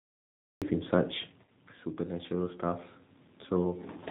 I believe in such supernatural stuff so